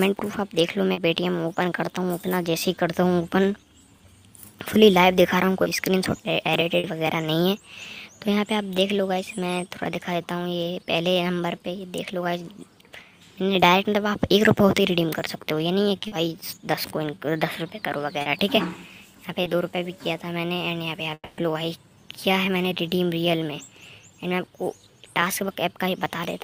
payment proof आप देख लो मैं पेटीएम ओपन करता हूँ अपना जैसे ही करता हूँ ओपन फुली लाइव दिखा रहा हूँ कोई स्क्रीन शॉट एडिटेड वगैरह नहीं है तो यहाँ पे आप देख लो गाइस मैं थोड़ा दिखा देता हूँ ये पहले नंबर पे ये देख लो गाइस मैंने डायरेक्ट मतलब आप एक रुपये होते ही रिडीम कर सकते हो ये नहीं है कि भाई दस कोइन दस रुपये करो वगैरह ठीक है यहाँ पे दो रुपये भी किया था मैंने एंड यहाँ पे आप लो भाई किया है मैंने रिडीम रियल में एंड मैं आपको टास्क वर्क ऐप का ही बता देता